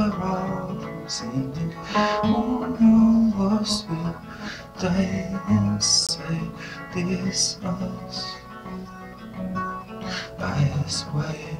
all pretending. Oh no, lost will die inside this house. I swear."